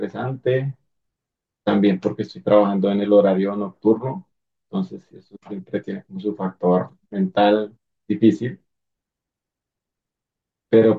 estresante, también porque estoy trabajando en el horario nocturno, entonces sí, eso siempre tiene como su factor mental difícil, pero